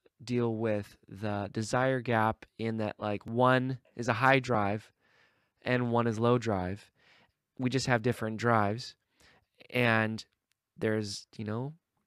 deal with the desire gap in that like one is a high drive and one is low drive. We just have different drives and there's, you know,